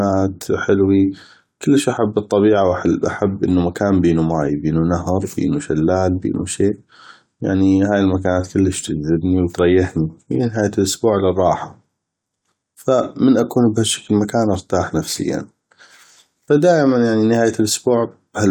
مكانات حلوي كلش احب الطبيعه واحب انو مكان بينو ماي بينو شلال نهر فدشي يعني هاي المكانات كلش تجذبني وتريحني هي نهايه الاسبوع للراحه ف من اكون بهشكل مكان أنا ارتاح نفسيا ف دائما يعني نهاية الاسبوع